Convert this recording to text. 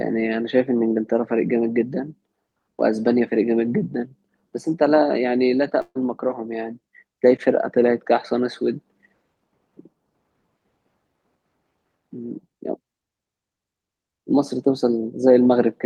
يعني انا شايف ان انجلترا فريق جامد جدا واسبانيا فريق جامد جدا بس انت لا يعني لا تامن مكرهم يعني تلاقي فرقه طلعت كحصان اسود م- يعني مصر توصل زي المغرب كده